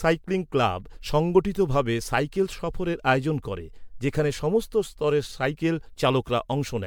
cycling club সংগঠিতভাবে cycle সফরের আয়োজন করে যেখানে সমস্ত স্তরের সাইকেল চালকরা অংশ